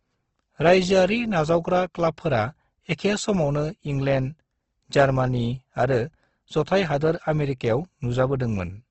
रायजोआरि नावजावग्रा क्लाबफोरा एखे समावनो इंलेन्ड, जार्मानी आरो ज'थाय हादोर आमेरिकायाव नुजाबोदोंमोन।